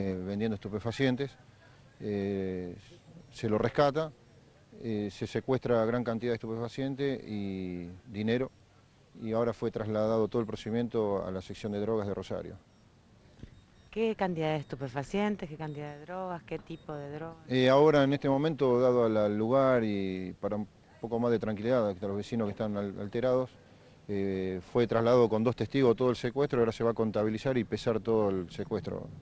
vendiendo estupefacientes. Eh, se lo rescata, se secuestra gran cantidad de estupefacientes y dinero y ahora fue trasladado todo el procedimiento a la sección de drogas de Rosario. ¿Qué cantidad de estupefacientes, qué cantidad de drogas, qué tipo de drogas? ahora en este momento, dado al lugar y para poco más de tranquilidad hasta los vecinos que están alterados. Eh, fue trasladado con dos testigos todo el secuestro, ahora se va a contabilizar y pesar todo el secuestro.